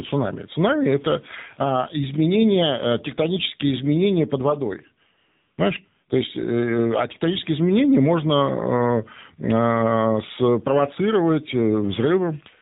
цунами? Цунами – это а, изменения, э, тектонические изменения под водой. Понимаешь? То есть, э, а тектонические изменения можно спровоцировать взрывом